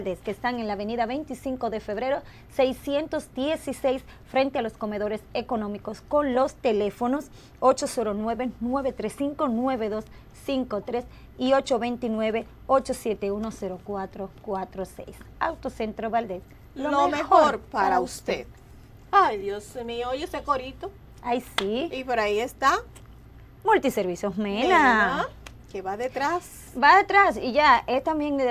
Valdés, que están en la avenida 25 de febrero 616 frente a los comedores económicos con los teléfonos 809-935-9253 y 829-871-0446. Autocentro Valdés. Lo, mejor, para usted. Ay, Dios mío, oye ese corito. Ay, sí. Y por ahí está. Multiservicios Mela. Mena va detrás. Va detrás y ya, él también le